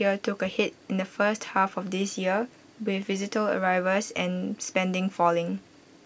here took A hit in the first half of this year with visitor arrivals and spending falling